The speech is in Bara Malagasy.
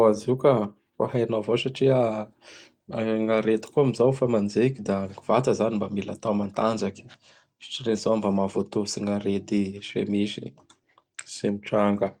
azy io ka. Fa hainao avao satria gn gn' arety koa amzao fa manjeky da gn vata zany mba mila atao matanjaky. Sitran'izao mba mahavoatoatsy gn'arety ze misy sy ze mitranga.